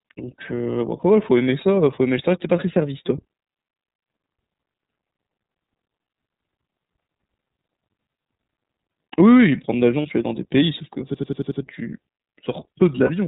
Donc, euh, bon, après, voilà, faut aimer ça, faut aimer le service. T'es pas très service, toi. Oui, oui, prendre l'avion, tu es dans des pays, sauf que en fait, tu sors peu de l'avion